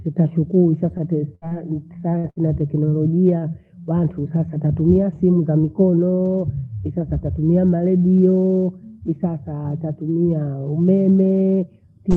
tutashukuru sasa toesa nisayansi na tekinolojia, wantu sasa tatumia simu za mikonoo, kisha tatatumia maredioo, hisasa tatumia umeme,